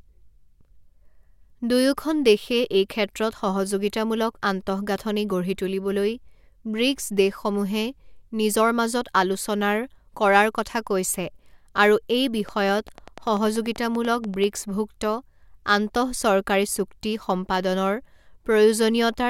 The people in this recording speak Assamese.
দুয়োখন দেশে এই ক্ষেত্ৰত সহযোগিতামূলক আন্তঃগাঁথনি গঢ়ি তুলিবলৈ ব্ৰিক্ছ দেশসমূহে নিজৰ মাজত আলোচনাৰ কৰাৰ কথা কৈছে আৰু এই বিষয়ত সহযোগিতামূলক ব্ৰিক্ছভুক্ত আন্তঃচৰকাৰী চুক্তি সম্পাদনৰ প্ৰয়োজনীয়তাৰ